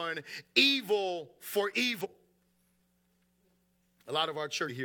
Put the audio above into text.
evil for evil a lot of our churches to hear